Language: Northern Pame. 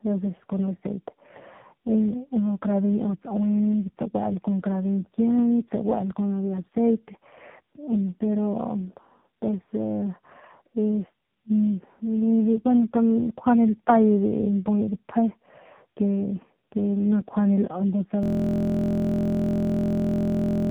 kun aceite u tsaue kun kara diñkiay tsaguel kun biu aceite pero pues es gueno nkjuande lapay biu npuy gapje ke ke ni nkjuande